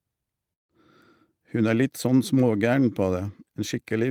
Hun er litt sånn smågæren på det, en skikkelig